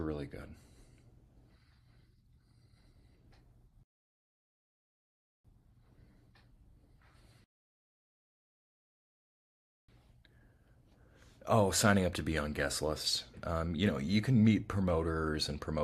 were really good. Oh, signing up to be on guest lists. Um, you know, you can meet promoters, and